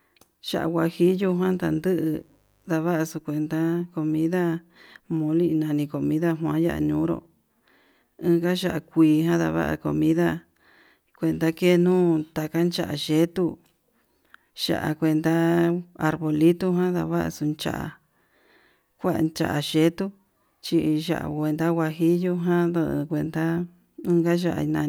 ya'á huajillo kua nanduu ndavaxu kuenta comida moli nani comida kuanña ñunru inka ya'á kuii ñandava comida kuenta kenuu takua yetuu, ya'a kuenta arbolito nadavaxu cha'a, kuan ya'a yetuu chi ya'a kuenta huajillo janduu kuenta unka ya'á nani